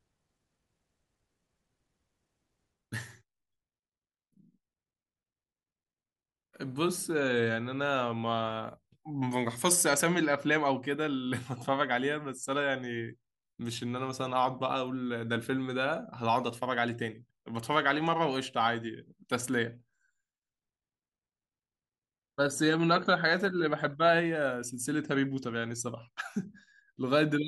بص يعني انا ما ما بحفظش اسامي الافلام او كده اللي بتفرج عليها بس انا يعني مش ان انا مثلا اقعد بقى اقول ده الفيلم ده هقعد اتفرج عليه تاني بتفرج عليه مره وقشطه عادي تسليه بس هي من اكتر الحاجات اللي بحبها هي سلسله هاري بوتر يعني الصراحه لغايه